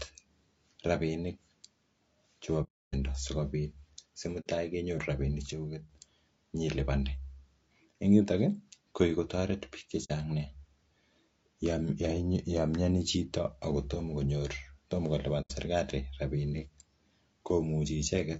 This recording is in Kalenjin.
rabinik chebo besendo sikobit si mutai kenyoru rabinik cheguget, nyilipande. Eng yutok, ko kikotoret biik chechang nea. Yamyani chito, akotomo konyor, tomo kolipan serikali rabinik, komuchi icheket